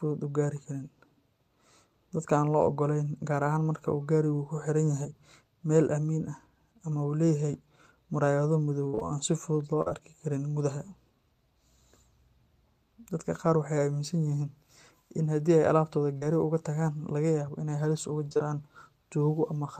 fudud u gaari karin dadka aan loo oggolayn, gaar ahaan marka uu gaarigu ku xiran yahay meel aamin ah ama uu leeyahay muraayado madow oo aan si fudud loo arki karin gudaha. Dadka qaar waxay aaminsan yihiin in haddii ay alaabtooda guriga uga tagaan, laga yaabo in ay halis ugu jiraan tuugo ama